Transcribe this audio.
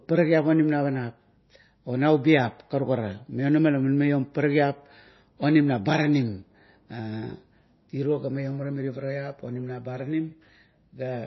paparakgiap onim navanap o naubiap karukara. Pa man maionaa laman maio parakgiap oni na baranim. Tiro ga maiom ara miro parakgiap oim na baranim ga